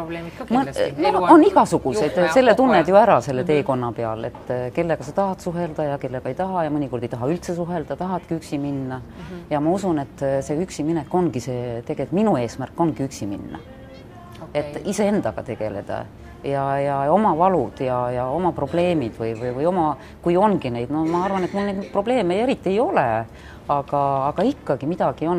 ka kindlasti Ma, no,. on igasuguseid, selle tunned ju ära selle mhm. teekonna peal, et äh, kellega sa tahad suhelda ja kellega ei taha ja mõnikord ei taha üldse suhelda, tahadki üksi minna mm. -hmm. ja ma usun, et äh, see üksiminek ongi see, tegelikult minu eesmärk ongi üksi minna okay.. et iseendaga tegeleda ja, ja oma valud ja, ja oma probleemid või, või, või oma, kui ongi neid, no ma arvan, et mul neid probleeme eriti ei ole, aga, aga ikkagi midagi on,